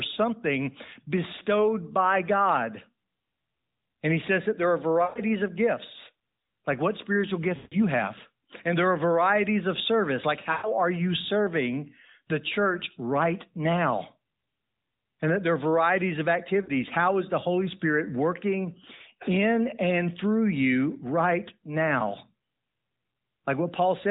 something bestowed by God. And he says that there are varieties of gifts. Like, what spiritual gift have? And there are varieties of service. Like, how are you serving the church right now? And that there are varieties of activities. How is the Holy Spirit working in and through you right now? Like what Paul